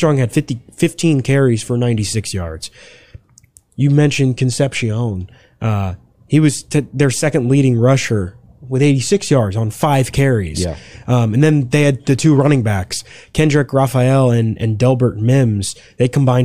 had 50, 15 carries for 96 yards. You mentioned Concepcion. Uh, he was t- their second leading rusher with 86 yards on five carries. Yeah. Um, and then they had the two running backs, Kendrick Raphael and, and Delbert Mims. They combined